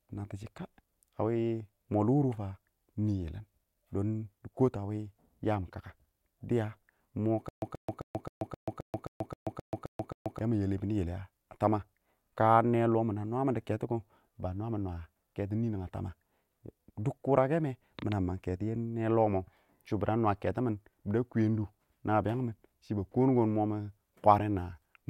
dɪ nattɔ shɪ kaɪ a wɪ mɔlɔ wʊrɪ wɔ fa ɪng nɪ yɪlɪn dɪ kɔtʊ a wɪ yam kaka, dɪya ya ma yɛlɛ mini yɛlɛ a tamɛ a? ka nɛɛ lɔ mɔ na nwamin dɔ kɛtɔ kɔ ba nwamɪn nwa tama? duk kʊrakɛ mɛ mɪna mang kɛtɔ yɛ nɛ lɔ mɔ shɔ bɪna nwa kɛtɔn mɪn bɪda kwɛtɪmɪn dʊ. nabiyang mɪn shɪ ba kɔnkɔn mɔ mɪ kwarɛ a